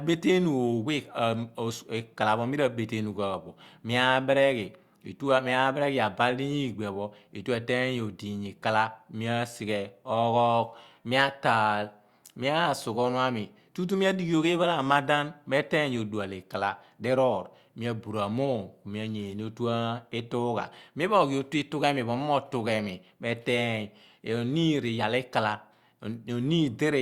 metenu oogh pho a surgh pho ikala pho mi rabetenugha bo mi abaal diyaa igbea pho tutu eteeny odiiny ikala mia sii ghe oghogh meataal mia sugha onuami, tutu mea dighi yough iipho ra ma dan meteeny odual ikala diroor mia bura muum mia yeene otu ituugha mi roghi otu itughe miphomi rotughe mii reteeny oniin riyaal ikala. Oniin di